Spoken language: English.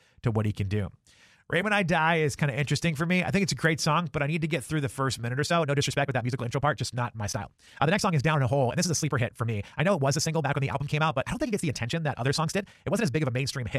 to what he can do. Rain When I Die is kind of interesting for me. I think it's a great song, but I need to get through the first minute or so. No disrespect, but that musical intro part, just not my style. Uh, the next song is Down in a Hole, and this is a sleeper hit for me. I know it was a single back when the album came out, but I don't think it gets the attention that other songs did. It wasn't as big of a mainstream hit.